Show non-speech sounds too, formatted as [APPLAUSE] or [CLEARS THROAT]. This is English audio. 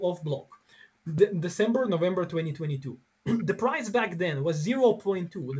of block. De December, November 2022. [CLEARS THROAT] the price back then was 0.2.